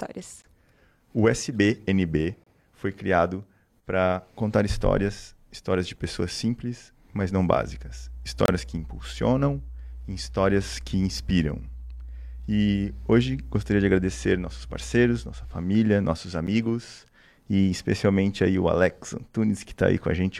histórias. O SBNB foi criado para contar histórias, histórias de pessoas simples, mas não básicas. Histórias que impulsionam histórias que inspiram. E hoje gostaria de agradecer nossos parceiros, nossa família, nossos amigos e especialmente aí o Alex Antunes que está aí com a gente